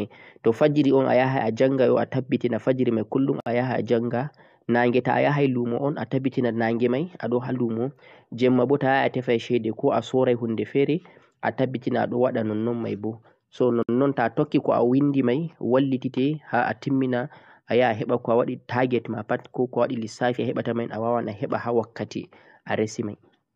fuu